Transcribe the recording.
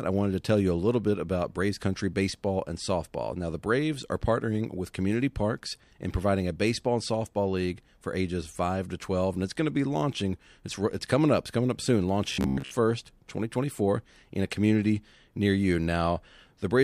I wanted to tell you a little bit about Braves Country Baseball and Softball. Now, the Braves are partnering with community parks in providing a baseball and softball league for ages 5 to 12, and it's going to be launching, it's, it's coming up, it's coming up soon, launching March 1st, 2024, in a community near you. Now, the Braves